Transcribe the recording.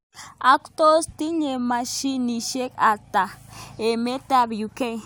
Ak tos tinye mashinishek atak emet ab UK.